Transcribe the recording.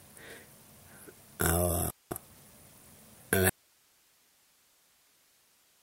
Au a alate